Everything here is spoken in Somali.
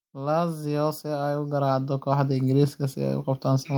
Lazio si ay u garaacdo kooxaha Ingiriiska si ay u qabtaan Samatta?